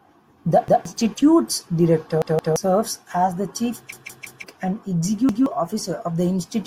The institute's director, serves as the chief academic and executive officer of the institute.